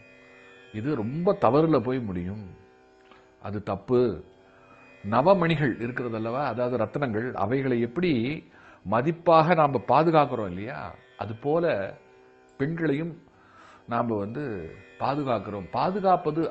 இது ரொம்ப தவறில் போய் முடியும் அது தப்பு நவமணிகள் இருக்கிறது அல்லவா அதாவது ரத்தனங்கள் அவைகளை எப்படி மதிப்பாக நாம் பாதுகாக்கிறோம் இல்லையா அது போல பெண்களையும் நாம் வந்து பாதுகாக்கிறோம் பாதுகாப்பது